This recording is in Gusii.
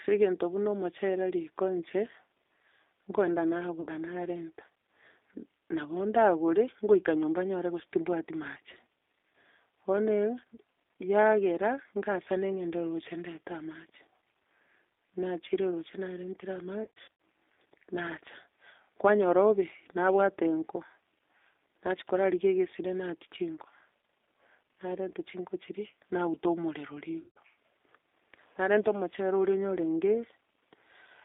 egento buna omochere riko inche, nkogenda nagora narenta, nabo ndagore, ngoika nyomba nyore gose timbwati mache. Bono eye, yagera ngasane ng'ende roche ndete amache. Nachire roche narentire amache, nacha. Kwanyora obe, nabwate nko. Nachia korarigia egesire ng'atie chinko. Narenta chinko chiria, nauta omorero riko, narenta omochere oria onya orenge,